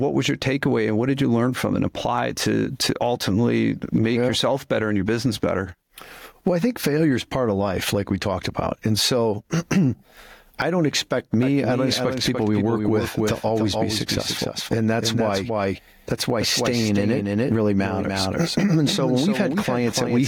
what was your takeaway? And what did you learn from and apply to to ultimately make yeah. yourself better and your business better? Well, I think failure is part of life, like we talked about. And so I don't expect me, I don't expect the people we work with to always be successful. And that's why that's why staying in it really matters. and so when we've had clients that we